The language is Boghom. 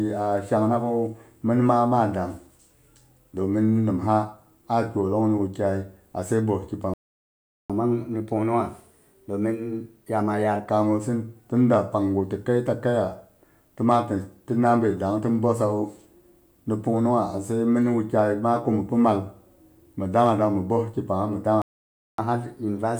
a shang naku min ma ma dang. Domin nimha a kyollong ni wukyayi ase boeh ki pang mang ni pung nung ha domin ya ma yad kamo sin tun da pang gu ti kai ta kaiya tin ma tin na bai dang tn boesawu pung nung ha ase min wukyai ma mi pi mal mi dangha dang mi boes ki pangha har university